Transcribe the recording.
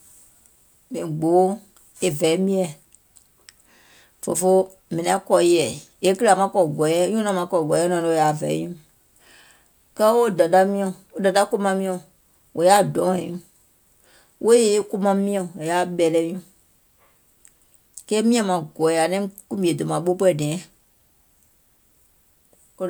mìŋ gboo vɛi mieɛ̀ fòfoo mìŋ naŋ kɔ̀ yɛ̀ɛ̀ kìlȧ maŋ kɔ̀ gɔɔyɛ, nyùnɔ̀ɔŋ maŋ kɔ̀ gɔɔyɛ nɛ̀ɛ̀ŋ noo wɔ̀ yaȧ vɛi nyuuŋ, kɛɛ wo dȧda miɔ̀ŋ, wo dȧda kòmaŋ miɔ̀ŋ wò yaȧ dɔnwɛ̀iŋ nyuuŋ, wo yèye kòmaŋ miɔ̀ŋ wò yaȧ bɛ̀ɛ̀lɛ nyuuŋ, kɛɛ miȧŋ maŋ gɔ̀ɔ̀yɛ̀ ȧŋ naim kùmìe dòmȧŋ ɓoopoɛ̀ diɛŋ, wo